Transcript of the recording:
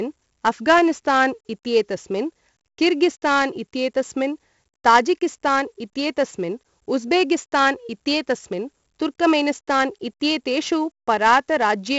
अफ़गानिस्तान् इत्येतस्मिन्, किर्गिस्तान् इत्येतस्मिन्, ताजिकिस्तान् इत्येतस्मिन्, उज़्बेकिस्तान् इत्येतस्मिन् तुर्कमेनिस्तान् इत्येतेषु पारत राज्येषु